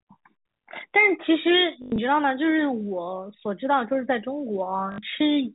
但是其实你知道吗？就是我所知道，就是在中国啊吃